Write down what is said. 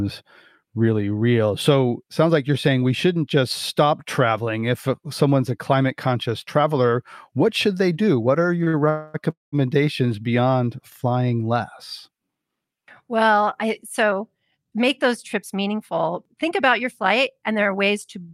really real. So sounds like you're saying we shouldn't just stop traveling. If uh, someone's a climate conscious traveler, what should they do? What are your recommendations beyond flying less? Well, I so make those trips meaningful. Think about your flight, and there are ways to